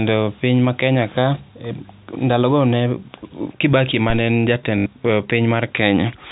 piny ma Kenya ka. Ndalogo ne en Kibaki mane en jatend piny mar Kenya.